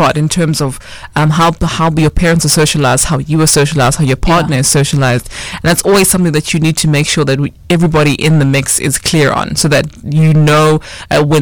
part in terms of um, how how your parents are socialized, how you are socialized, how your partner yeah. is socialized, and that's always something that you need to make sure that we, everybody in the mix is clear on, so that you know uh, when